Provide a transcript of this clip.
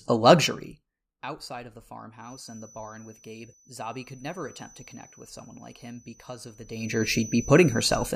a luxury. Outside of the farmhouse and the barn with Gabe, Zabi could never attempt to connect with someone like him because of the danger she'd be putting herself